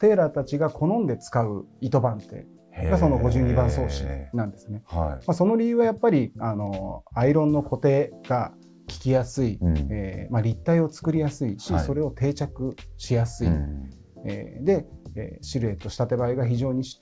テーラーたちが好んで使う糸番手がその52番装子なんですね。はい、まあ、その理由はやっぱりあのアイロンの固定が効きやすい、うん、えー、まあ、立体を作りやすいし、はい、それを定着しやすい、うんえー、で、えー、シルエット仕立て映えが非常にし